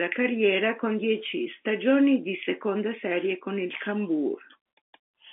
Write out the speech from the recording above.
la carriera con dieci stagioni di seconda serie con il Cambuur.